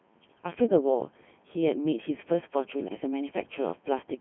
after the war he had made his first fortune as a manufacturer of plastic